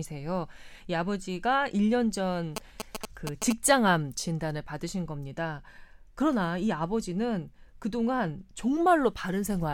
이 아버지가 1년 전 그 직장암 진단을 받으신 겁니다. 그러나 이 아버지는 그동안 정말로 바른 생활